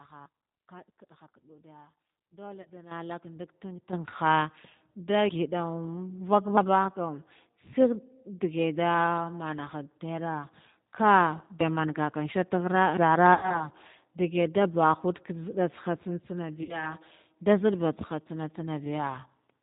kad kadda kudduda ndale ndag tonha, nda ngiddan vakh babaha kam sitted nde geda manahan terre kha nde ge manga kaman shete khara nzarra ndege dah bahu nzidde tsaha tsen tsana da nzidde tsana isana biya,